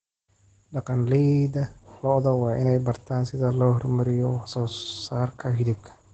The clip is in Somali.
Dhaqanleyda lo'du waa inay bartaan sida loo horumariyo wax soo saarka hilibka.